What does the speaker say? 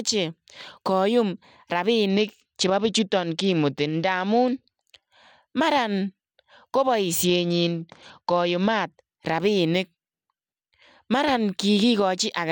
komachei koyum rapinik che bo bichutoon kakimutii ndamuun maraan ko boisienyin koyumaat rapinik maran kigigachi chii